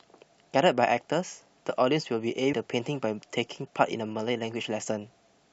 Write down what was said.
guided by actors the audience will be able the painting by taking part in a Malay language lesson